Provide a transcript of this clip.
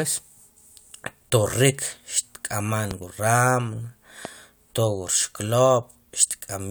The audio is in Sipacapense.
torik, xk'aman wu ranma', todo wur xklob'